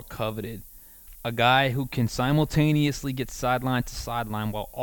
coveted. A guy who can simultaneously get sideline to sideline while